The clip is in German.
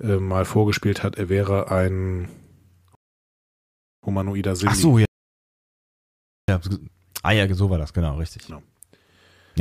äh, mal vorgespielt hat, er wäre ein humanoider Silly. Ach so, ja. Ah ja, so war das, genau, richtig. Genau.